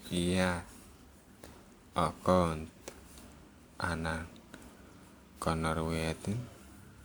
iyat account anan konoruet